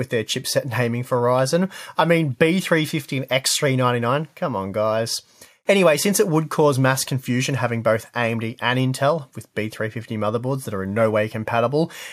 with their chipset naming for Ryzen. I mean, B350 and X399, come on guys. Anyway, since it would cause mass confusion having both AMD and Intel with B350 motherboards that are in no way compatible,